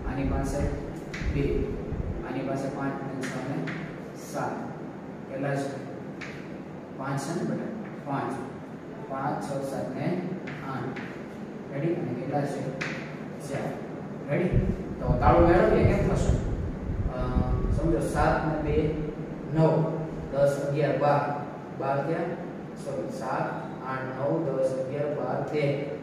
આની પાસે બે આની પાસે પાંચ અને સાત કેટલા છે પાંચ છે ને બેટા પાંચ પાંચ છ સાત ને આઠ રેડી અને કેટલા છે ચાર રેડી તો તાળું મેળવીએ કેમ થશે સમજો સાત ને બે નવ દસ અગિયાર બાર બાર ત્યાં સોરી સાત આઠ નવ દસ અગિયાર બાર તેર